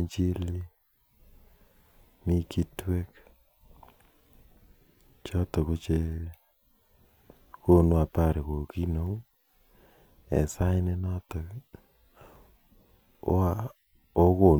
kitwek chotok ko chekonuu haari eng sait notok